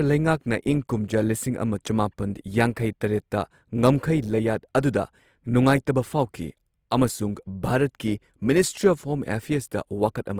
ꯂꯩꯉꯥꯛꯅ ꯏꯪ ꯀꯨꯝꯖꯥ ꯂꯤꯁꯤꯡ ꯑꯃ ꯆꯃꯥꯄꯟ ꯌꯥꯡꯈꯩ ꯇꯔꯦꯠꯇ ꯉꯝꯈꯩ ꯂꯩꯌꯥꯠ ꯑꯗꯨꯗ ꯅꯨꯡꯉꯥꯏꯇꯕ ꯐꯥꯎꯈꯤ꯫ ꯑꯃꯁꯨꯡ ꯚꯥꯔꯠꯀꯤ ꯃꯤꯅꯤꯁꯇ꯭ꯔꯤ ꯑꯣꯐ ꯍꯣꯝ ꯑꯦꯐꯤꯌꯔꯁꯇ ꯋꯥꯀꯠ ꯑꯃ